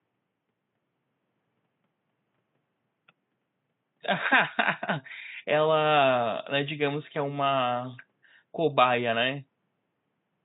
Ela, né, digamos que é uma cobaia, né?